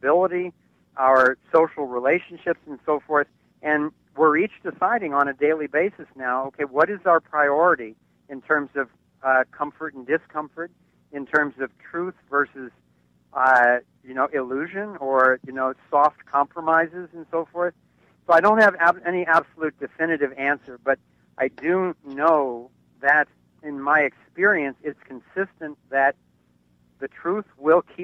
credibility, our social relationships and so forth. And we're each deciding on a daily basis now, okay, what is our priority in terms of uh, comfort and discomfort, in terms of truth versus, uh, you know, illusion or, you know, soft compromises and so forth. So I don't have ab- any absolute definitive answer, but I do know that in my experience, it's consistent that the truth will keep